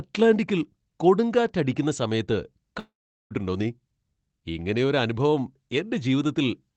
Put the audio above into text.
അറ്റ്ലാന്റിക്കിൽ കൊടുങ്കാറ്റക്കടിക്കുന്ന സമയത്ത് പോയിട്ടുണ്ടോ നീ? ഇങ്ങനെ ഒരു അനുഭവം എൻ്റെ ജീവിതത്തിൽ